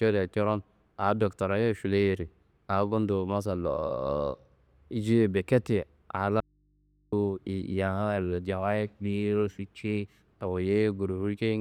cowodia coron a doktora ye fileyerei, a bundo masallo je bikete ye a la cotuwu cawayi biyiro ficei, awoyei ye kurfulcei ye